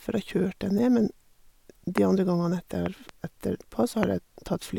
For jeg kjørte jeg ned, men de andre gangene etterf etterpå, så har jeg tatt fly.